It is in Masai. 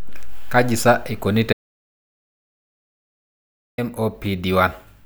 Kaji pasa eikoni (MOPD1)?